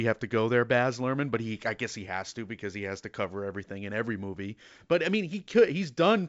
have to go there Baz Luhrmann but he I guess he has to because he has to cover everything in every movie but I mean he could he's done